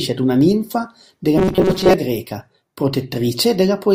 ad una ninfa della mitologia greca protettrice della